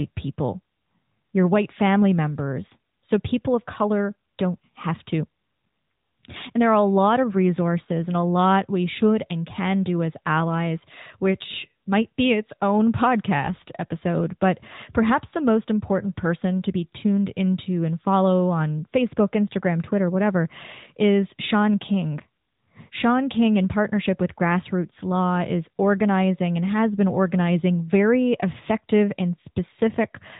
people, your white family members, so people of color don't have to. And there are a lot of resources and a lot we should and can do as allies, which might be its own podcast episode, but perhaps the most important person to be tuned into and follow on Facebook, Instagram, Twitter, whatever, is Shaun King. Shaun King, in partnership with Grassroots Law, is organizing and has been organizing very effective and specific